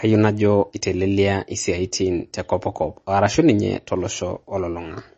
kayieu najo eitelelia isiaitin te kop kop o arashu ninye to losho ololulung`a.